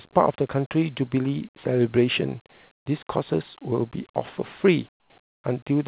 part of the country's Jubilee celebrations these courses will be offered free until